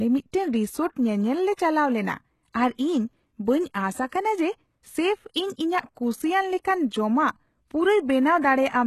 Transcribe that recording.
ᱢᱤᱫᱴᱟᱝ ᱨᱤᱥᱳᱨᱴ ᱧᱮᱧᱮᱞ ᱞᱮ ᱪᱟᱞᱟᱣ ᱞᱮᱱᱟ ᱟᱨ ᱤᱧ ᱵᱟᱹᱧ ᱟᱥ ᱟᱠᱟᱱᱟ ᱡᱮ ᱥᱮᱯᱷ ᱤᱧ ᱤᱧᱟᱹᱜ ᱠᱩᱥᱤᱭᱟᱜ ᱞᱮᱠᱟᱱ ᱡᱚᱢᱟᱜ ᱯᱩᱨᱟᱹᱭ ᱵᱮᱱᱟᱣ ᱫᱟᱲᱮᱭᱟᱜᱼᱟ